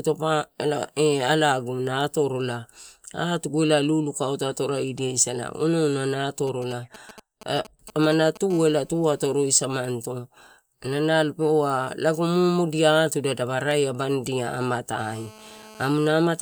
eh aiagu na atorola, atugu elae lukauto atorodia sala, onou na atorola amana tu elae tu atoro samanito, mumudia atuda dupa rai abanidia amatai, amuna amatai